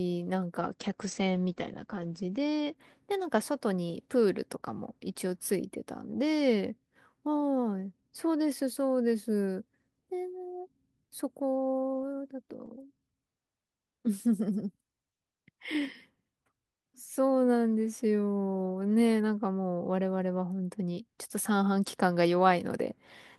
いなんか客船みたいな感じで、で、なんか外にプールとかも一応ついてたんで、はい、そうです、そうです。で、そこだと そうなんですよ。ねえ、なんかもう我々は本当にちょっと三半規管が弱いので、